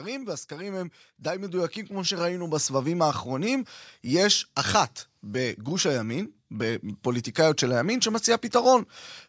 והסקרים הם די מדויקים כמו שראינו בסבבים האחרונים. יש אחת בגוש הימין, בפוליטיקאיות של הימין שמציעה פתרון.